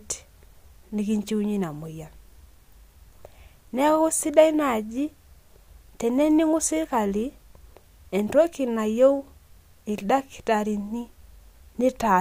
nikinchiunyie ina moyian , niaku sidai naji tenening'u sirkali entoki nayieu ildakitarini nitaasi